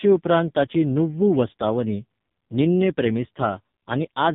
उपरांत ताचीं नुव्वु वास्तवनी, निन्ने प्रेमिस्थ, आनी